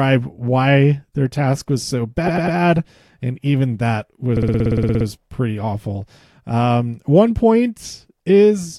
why their task was so bad, and even that was pretty awful. Um, one point is